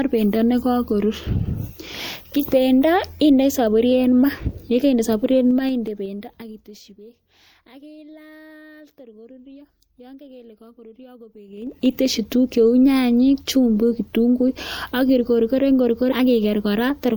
bendo ne kogorur. Bendo indoi soburiet maa ye koinde soburiet maa inde bendo ak itesyi beek, ak ilaal tor koruryo. Yon keiger ile kogoruryo agobek beek ii itesyi tuguk cheu: nyanyik, chumbik, ketunguuk, ak ikorkoren ikorkoren ak iger kora tor